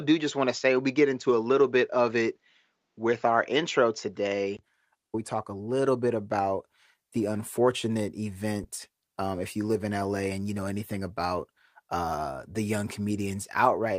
do just want to say we get into a little bit of it with our intro today. We talk a little bit about the unfortunate event um, if you live in LA and you know anything about uh, the young comedians out right